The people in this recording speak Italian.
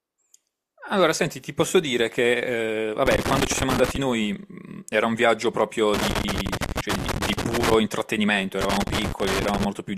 Allora senti, ti posso dire che, ehm, vabbè quando ci siamo andati noi, mhmm, era un viaggio proprio di cioè di di puro intrattenimento, eravamo piccoli, eravamo molto più